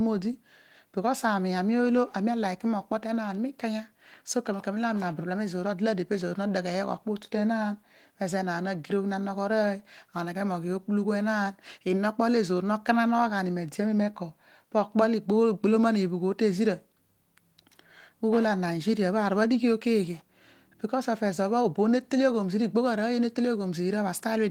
odi bkos aami, ami ooy oio amemalilei mo okpe tenaan mii kanyi bo kamen kanen olo aaami naburul blool aami udi, amem ezoor urol dalade pizoo no oheghee okpo tenaan inezo enaan na gir na nogho rooy eneghe mogh. Okpulughu enaan, inon okpo ezoor nokanan ogha ni miide amem eko po okpo olo igbolamon ebhubh te ezira obho ughol anaizuria, aar obho adighi bho keghe bkos ezo bho obobho ne teliom ezira bho, agtule eedi